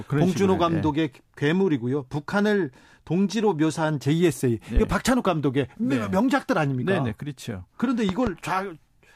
봉준호 식으로, 예. 감독의 예. 괴물이고요. 북한을 동지로 묘사한 JSA. 네. 이거 박찬욱 감독의 네. 명작들 아닙니까? 네, 네, 그렇죠. 그런데 이걸 좌,